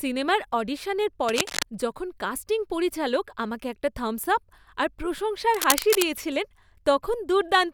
সিনেমার অডিশনের পরে যখন কাস্টিং পরিচালক আমাকে একটা থাম্বস আপ আর প্রশংসার হাসি দিয়েছিলেন, তখন দুর্দান্ত